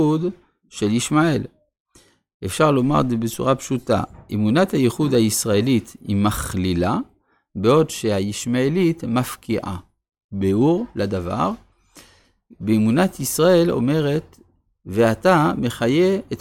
של ישמעאל. אפשר לומר את זה בצורה פשוטה, אמונת הייחוד הישראלית היא מכלילה, בעוד שהישמעאלית מפקיעה. ביאור לדבר. באמונת ישראל אומרת, ואתה מחיה את